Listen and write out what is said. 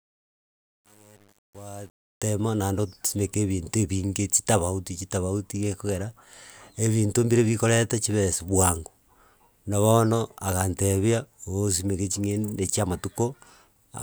kwagenda kwaaatema naende otsibeke ebinto ebinge chitabauti chitabauti igo ekogera, ebinto mbire bikoreta chibesa bwango. Buna bono, agantebia oosimeke ching'ende chia amatuko,